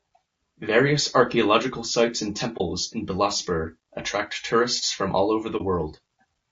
Various archeological sites and temples in Bilaspur attract tourists from all over the world.